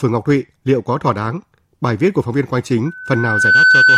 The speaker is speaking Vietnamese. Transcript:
phường Ngọc Thụy liệu có thỏa đáng? Bài viết của phóng viên Quang Chính phần nào giải đáp cho câu